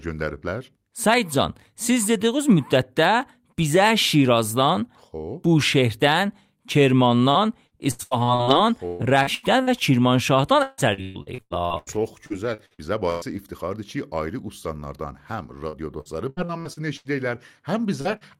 göndəriblər? Saidcan, siz dediyiniz müddətdə bizə Şirazdan, Xo? bu şəhərdən, Kermandan İsfahandan, oh. Rəşdən və Kirmanşahdan əsər yollayıblar. Çox gözəl. Bizə baisi iftixardır ki, ayrı ustanlardan həm radio dostları proqramını eşidirlər, həm bizə